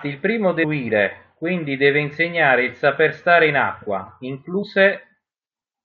il primo deve “istruire” quindi deve insegnare il saper stare in acqua, incluse